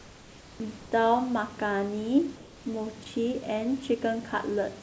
Dal Makhani Mochi and Chicken Cutlet